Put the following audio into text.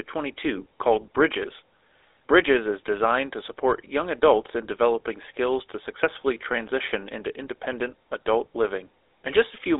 22 called Bridges. Bridges is designed to support young adults in developing skills to successfully transition into independent adult living. And just a few